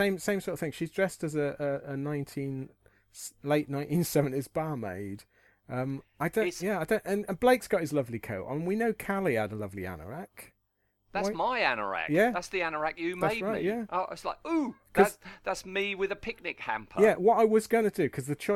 same same sort of thing. She's dressed as a, a, a 19, late 1970s barmaid. Um, I don't, it's... yeah, I don't, and, and Blake's got his lovely coat on. We know Callie had a lovely anorak. That's my anorak. Yeah. That's the anorak you that's made right, me. Yeah. Oh, it's like, ooh, that's, that's me with a picnic hamper. Yeah, what I was going to do, because the choice